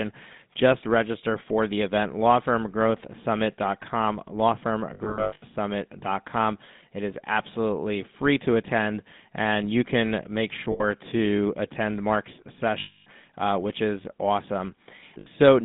just register for the event, lawfirmgrowthsummit.com, lawfirmgrowthsummit.com. It is absolutely free to attend, and you can make sure to attend Mark's session, uh, which is awesome. So,